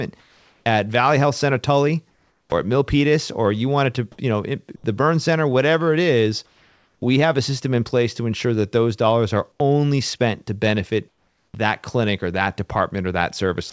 at Valley Health Center Tully or at Milpitas, or you want it to, you know, the burn center, whatever it is, we have a system in place to ensure that those dollars are only spent to benefit that clinic or that department or that service